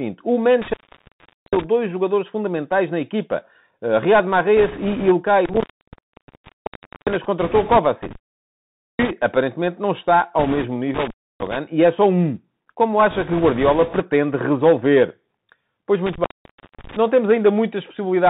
seguinte: o Manchester dois jogadores fundamentais na equipa, uh, Riyad Mahrez e Ilkay contratou Kovacic, aparentemente não está ao mesmo nível e é só um. Como acha que Guardiola pretende resolver? Pois muito Não temos ainda muitas possibilidades